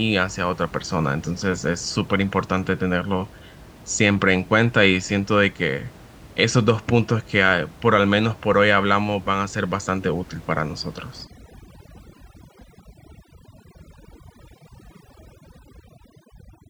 hacia otra persona. Entonces es súper importante tenerlo siempre en cuenta y siento de que esos dos puntos que ah, por al menos por hoy hablamos van a ser bastante útil para nosotros.